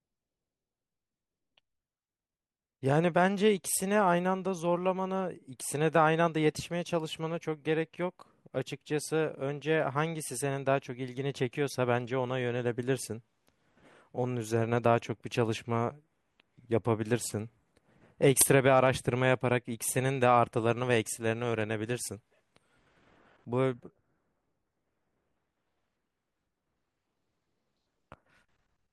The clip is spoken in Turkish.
Yani bence ikisine aynı anda zorlamana, ikisine de aynı anda yetişmeye çalışmana çok gerek yok. Açıkçası önce hangisi senin daha çok ilgini çekiyorsa bence ona yönelebilirsin. Onun üzerine daha çok bir çalışma yapabilirsin. Ekstra bir araştırma yaparak ikisinin de artılarını ve eksilerini öğrenebilirsin. Bu